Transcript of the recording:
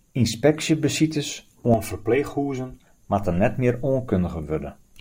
Ynspeksjebesites oan ferpleechhûzen moatte net mear oankundige wurde.